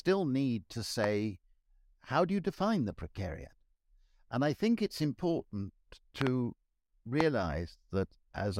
still need to say, how do you define the precariat? And I think it's important to realize that, as